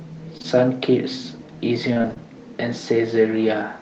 Sunkist Ezion and Saizeriya